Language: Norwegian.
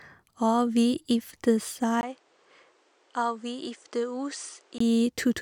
og vi gifte seg Og vi gifte oss i to